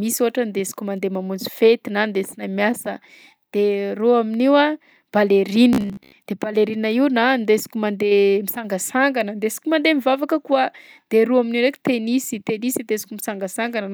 misy ohatra andesiko mandeha mamonjy fety na andesina miasa; de roa amin'io a ballerine, de ballerine io na andesiko mandeha misangasangana, andesiko mandeha mivavaka koa; de roa amin'io ndraika tenisy, tenisy ndesiko misangasangana na